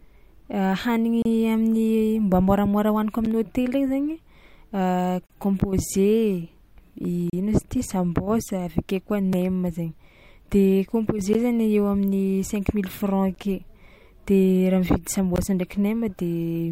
A hanigny amin'ny mba môramôra hohaniko amin'ny hôtely regny zainy: kômpôze, i ino izy ty sambôsy avy ake koa nem zainy de kômpôze zany eo ho eo amin'ny cinq milles francs ake de raha mividy sambôsy ndraiky nem de